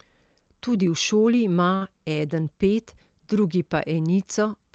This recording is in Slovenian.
Tudi v šoli ima eden pet, drugi pa enico